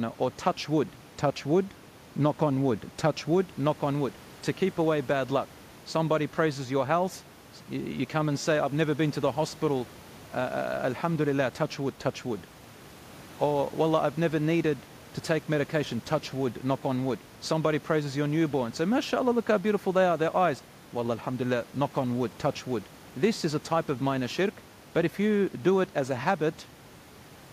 it or touch wood, touch wood, knock on wood, touch wood, knock on wood, to keep away bad luck. Somebody praises your health, you come and say, I've never been to the hospital uh, Alhamdulillah, touch wood, touch wood. Or, Wallah, I've never needed to take medication, touch wood, knock on wood. Somebody praises your newborn, say, mashallah, look how beautiful they are, their eyes. Wallah, Alhamdulillah, knock on wood, touch wood. This is a type of minor shirk, but if you do it as a habit,